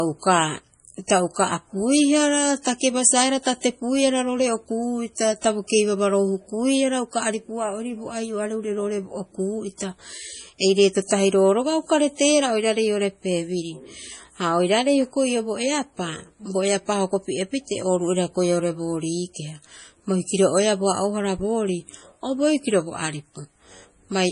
uka- ta uka apuihara ta kebasaehara ta tepuihara roo'ore o kuu'ita. Ta bo keiba baaroou hukuihara uka aripu- haa'oerii bo ai'o are'ure roo'ore bo o kuu'ita eireeto tahiro'oo roga'a uka reteehara oiraarei oo'ore peebiri. Ha oiraarei hioko'i o bo eapaa, bo epaa hokopi'e pitee, oru oira hioko'i oo'ore boori keha. Boikiro'oeaa bo a'oohara boorii o boikiro bo aripu. Bai